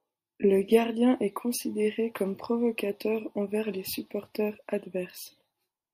Le gardien est considéré comme provocateur envers les supporters adverses.